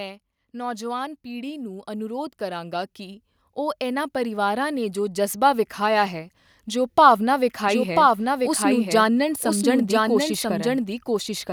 ਮੈਂ ਨੌਜਵਾਨ ਪੀੜ੍ਹੀ ਨੂੰ ਅਨੁਰੋਧ ਕਰਾਂਗਾ ਕਿ ਉਹ, ਇਨ੍ਹਾਂ ਪਰਿਵਾਰਾਂ ਨੇ ਜੋ ਜਜ਼ਬਾ ਵਿਖਾਇਆ ਹੈ, ਜੋ ਭਾਵਨਾ ਵਿਖਾਈ ਹੈ, ਉਸ ਨੂੰ ਜਾਨਣ, ਸਮਝਣ ਦੀ ਕੋਸ਼ਿਸ਼ ਕਰਨ।